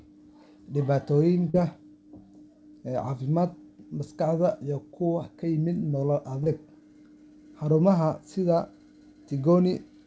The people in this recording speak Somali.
dhibaatooyinka caafimaadka maskaxda, iyo kuwa ka yimid nolol adag. Xarumaha sida Tigoni,